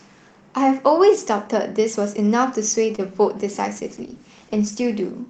I have always doubted this was enough to sway the vote decisively and still do